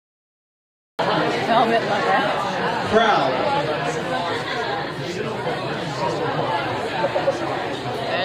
Velvet Lover. Proud.